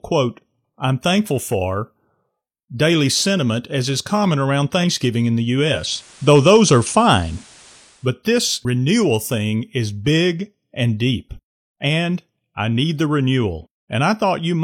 quote, I'm thankful for, daily sentiment as is common around Thanksgiving in the U.S., though those are fine. But this renewal thing is big and deep. And I need the renewal, and I thought you